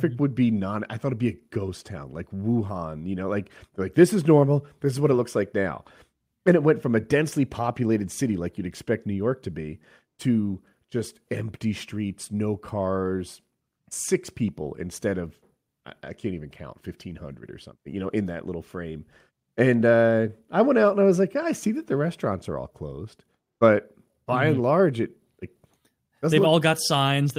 would be non. I thought it'd be a ghost town, like Wuhan. You know, like like this is normal. This is what it looks like now. And it went from a densely populated city, like you'd expect New York to be, to just empty streets, no cars, six people instead of I, can't even count fifteen hundred or something. You know, in that little frame. And uh, I went out and I was like, I see that the restaurants are all closed, but by mm-hmm. and large, it They've all got signs